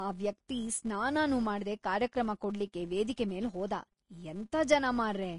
ಆ ವ್ಯಕ್ತಿ ಸ್ನಾನನೂ ಮಾಡ್ದೆ ಕಾರ್ಯಕ್ರಮ ಕೊಡ್ಲಿಕ್ಕೆ ವೇದಿಕೆ ಮೇಲೆ ಹೋದ. ಎಂಥ ಜನ ಮಾರ್ರೆ!